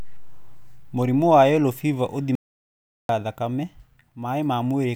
Mũrimũ wa yellow fever ũthimagwo thakame, maĩ ma mwĩrĩ